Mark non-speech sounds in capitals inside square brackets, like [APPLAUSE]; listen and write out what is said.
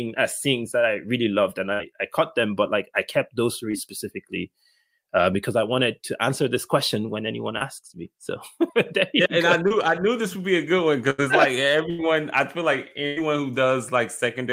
as uh, things that I really loved, and I I caught them. But like I kept those three specifically. Uh, because I wanted to answer this question when anyone asks me. So [LAUGHS] yeah, and go. I knew I knew this would be a good one because it's [LAUGHS] like everyone. I feel like anyone who does like secondary